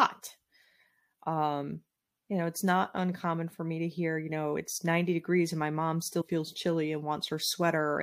hot. Um, you know, it's not uncommon for me to hear, you know, it's 90 degrees and my mom still feels chilly and wants her sweater